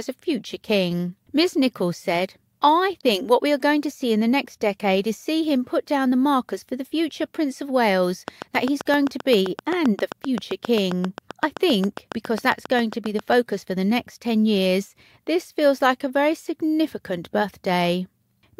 as a future king. Ms. Nichols said, I think what we are going to see in the next decade is see him put down the markers for the future Prince of Wales that he's going to be and the future king. I think, because that's going to be the focus for the next 10 years, this feels like a very significant birthday.